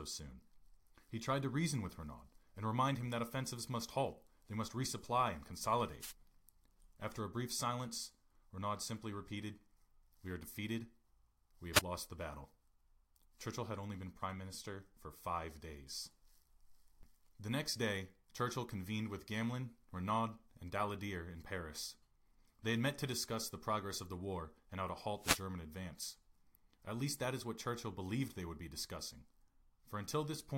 soon. He tried to reason with Reynaud and remind him that offensives must halt, they must resupply and consolidate. After a brief silence, Reynaud simply repeated, We are defeated. We have lost the battle. Churchill had only been Prime Minister for five days. The next day, Churchill convened with Gamelin, Reynaud, and Daladier in Paris. They had met to discuss the progress of the war and how to halt the German advance. At least that is what Churchill believed they would be discussing. For until this